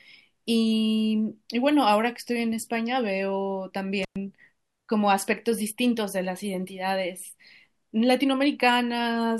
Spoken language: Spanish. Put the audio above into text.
Y, y bueno, ahora que estoy en España veo también como aspectos distintos de las identidades latinoamericanas,